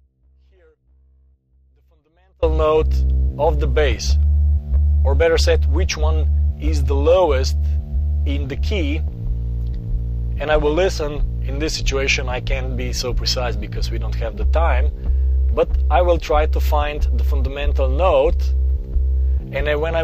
note of the bass, or better said, which one is the lowest in the key. And I will listen. In this situation, I can't be so precise because we don't have the time but I will try to find the fundamental note and then when I